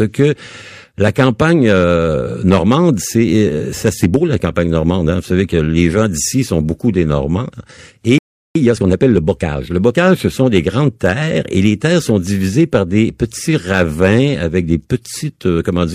que la campagne euh, normande, c'est euh, ça, c'est beau la campagne normande. Hein? Vous savez que les gens d'ici sont beaucoup des Normands. Et il y a ce qu'on appelle le bocage. Le bocage, ce sont des grandes terres et les terres sont divisées par des petits ravins avec des petites, euh, comment